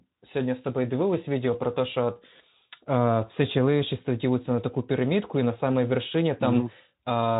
сьогодні з тобою дивились відео про те, що от, е, все чоловічество ділиться на таку пірамідку, і на самій вершині там mm-hmm.